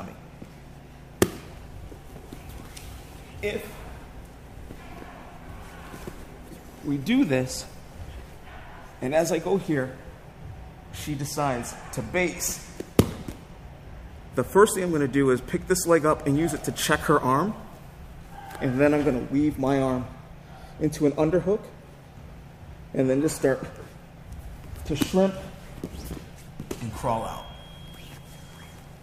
If we do this, and as I go here, she decides to base. The first thing I'm gonna do is pick this leg up and use it to check her arm, and then I'm gonna weave my arm into an underhook, and then just start to shrimp and crawl out.